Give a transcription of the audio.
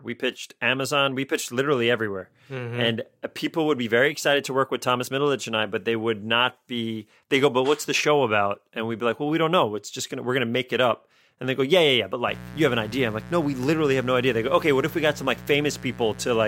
We pitched Amazon, we pitched literally everywhere. Mm-hmm. And uh, people would be very excited to work with Thomas Middleditch and I, but they would not be they go, "But what's the show about?" And we'd be like, "Well, we don't know. It's just going to we're going to make it up." And they go, "Yeah, yeah, yeah, but like you have an idea." I'm like, "No, we literally have no idea." They go, "Okay, what if we got some like famous people to like